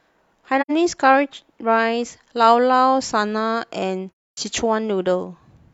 Hainanese Curry Rice Llao Llao Sanum and Szechuan Noodle